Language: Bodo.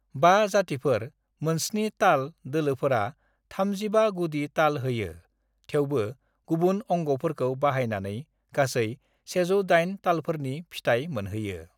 "बा जातिफोर-मोनस्नि ताल दोलोफोरा थामजिबा गुदि ताल होयो, थेउबो गुबुन अंगफोरखौ बाहायनानै गासै 108 तालफोरनि फिथाय मोनहैयो।"